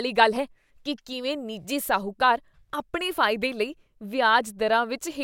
ਗੱਲ ਹੈ ਕੀ ਕਿਵੇਂ ਨਿੱਜੀ ਸ਼ਾਹੂਕਾਰ ਆਪਣੇ ਫਾਇਦੇ ਲਈ ਵਿਆਜ ਦਰਾਂ ਵਿੱਚ